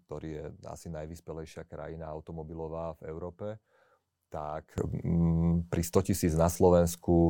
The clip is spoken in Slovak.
ktorý je asi najvyspelejšia krajina automobilová v Európe, tak m, mm, pri 100 tisíc na Slovensku